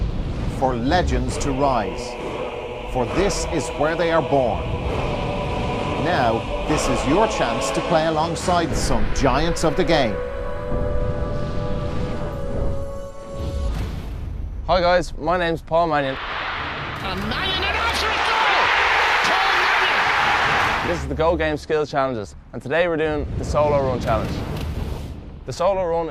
for legends to rise, for this is where they are born. Now, this is your chance to play alongside some giants of the game. Hi guys, my name's Paul Mannion. And Mannion and after a goal! Paul Mannion! This is the Go Games Skills Challenges, and today we're doing the Solo Run Challenge. The solo run